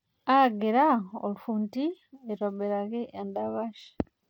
Aagira olfundi aitobiraki endapash.